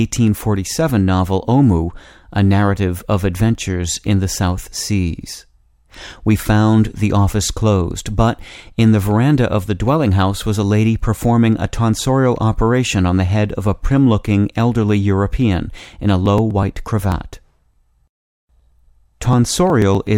1847 novel Omoo, a narrative of adventures in the South Seas. We found the office closed, but in the veranda of the dwelling house was a lady performing a tonsorial operation on the head of a prim looking elderly European in a low white cravat. Tonsorial is